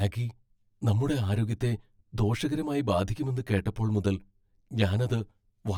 Maggi നമ്മുടെ ആരോഗ്യത്തെ ദോഷകരമായി ബാധിക്കുമെന്ന് കേട്ടപ്പോൾ മുതൽ ഞാൻ അത്